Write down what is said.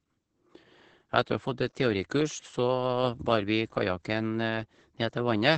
Etter å ha fått et teorikurs så bar vi kajaken ned til vannet.